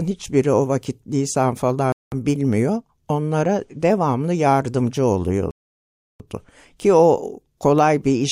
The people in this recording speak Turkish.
hiçbiri o vakit lisan falan bilmiyor. Onlara devamlı yardımcı oluyordu. Ki o kolay bir